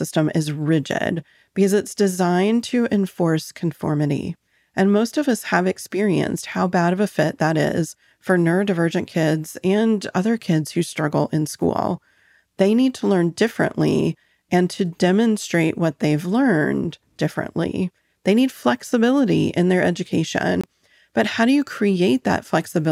system is rigid because it's designed to enforce conformity. And most of us have experienced how bad of a fit that is for neurodivergent kids and other kids who struggle in school. They need to learn differently and to demonstrate what they've learned differently. They need flexibility in their education. But how do you create that